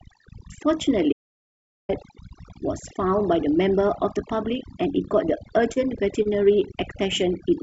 fortunately cat was found by the member of the public and it got the urgent veterinary attention it